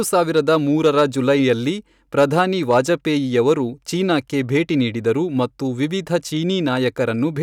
ಸಾವಿರದ ಮೂರರ ಜುಲೈಯಲ್ಲಿ, ಪ್ರಧಾನಿ ವಾಜಪೇಯಿಯವರು ಚೀನಾಕ್ಕೆ ಭೇಟಿ ನೀಡಿದರು ಮತ್ತು ವಿವಿಧ ಚೀನೀ ನಾಯಕರನ್ನು